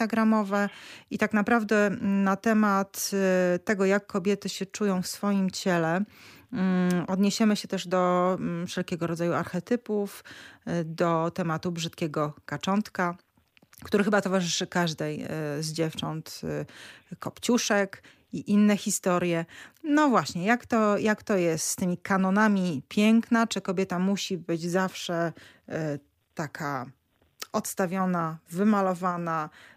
instagramowe i tak naprawdę na temat e, tego, jak kobiety się czują w swoim ciele. Mm, odniesiemy się też do mm, wszelkiego rodzaju archetypów, e, do tematu brzydkiego kaczątka który chyba towarzyszy każdej e, z dziewcząt, e, kopciuszek i inne historie. No właśnie, jak to, jak to jest z tymi kanonami piękna? Czy kobieta musi być zawsze e, taka odstawiona, wymalowana,